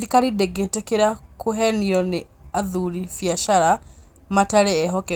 "Thirikari ndĩngĩtĩkĩra kũevenio nĩ abũri biacara matarĩ evokeku".